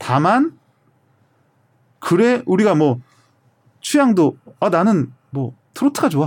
다만 그래 우리가 뭐 취향도 아 나는 뭐 트로트가 좋아.